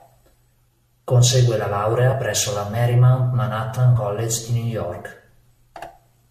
Consegue la laurea presso la Marymount Manhattan College di New York.